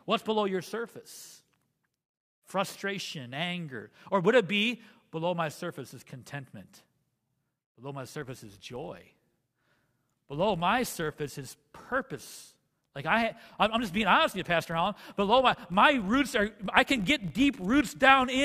What's below your surface? frustration, anger? Or would it be below my surface is contentment? Below my surface is joy. Below my surface is purpose. Like I, I'm just being honest with you, Pastor Allen. Below my, my roots are, I can get deep roots down